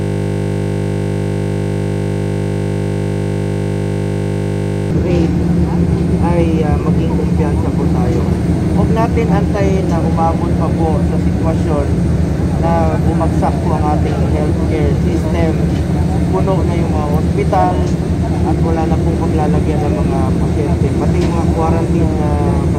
rate natin antayin na umabot pa po sa sitwasyon na bumagsak po ang ating healthcare system. Puno na yung mga hospital at wala na pong paglalagyan ng mga pasyente. Pati yung mga quarantine na